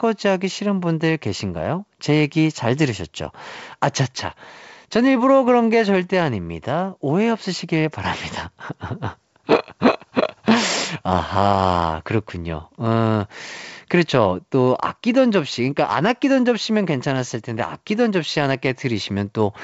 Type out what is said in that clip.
설거지하기 싫은 분들 계신가요? 제 얘기 잘 들으셨죠? 아차차. 전 일부러 그런 게 절대 아닙니다. 오해 없으시길 바랍니다. 아하, 그렇군요. 어, 그렇죠. 또 아끼던 접시, 그러니까 안 아끼던 접시면 괜찮았을 텐데 아끼던 접시 하나 깨뜨리시면 또